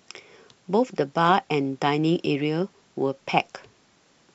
both the bar and dining areas were packed